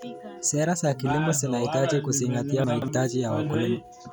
Sera za kilimo zinahitaji kuzingatia mahitaji ya wakulima.